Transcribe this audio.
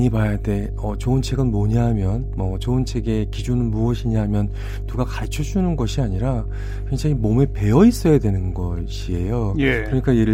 봐야 돼. 어, 좋은 책은 뭐냐 하면, 뭐, 좋은 책의 기준은 무엇이냐 하면, 누가 가르쳐 주는 것이 아니라 굉장히 몸에 배어 있어야 되는 것이에요. 예. 그러니까 예를